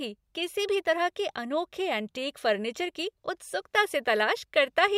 ही किसी भी तरह के अनोखे एंटीक फर्नीचर की उत्सुकता से तलाश करता ही